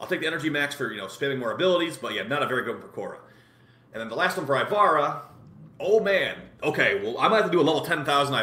I'll take the energy max for you know spamming more abilities, but yeah, not a very good one for Cora. And then the last one for Ivara oh man, okay, well, I might have to do a level 10,000